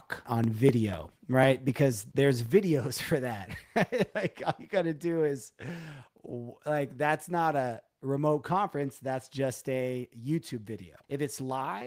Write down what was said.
on video right? Because there's videos for that. like all you got to do is like that's not a remote conference, that's just a YouTube video. If it's live,